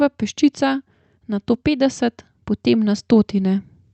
peščica, nato petdeset, potem na stotine.